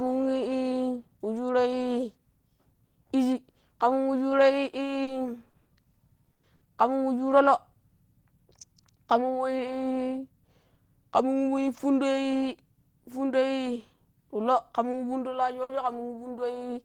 kamnin wa ii wa shuro ishi kamnin wa shuro ii kamnin wa shuro loo kamnin wa iii kamnin wa fundoii fundoi wu loo kamnin wa fundo looa soojo kamnin wu fundo